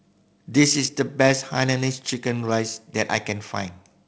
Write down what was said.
this is the best hainanese chicken rice that I can find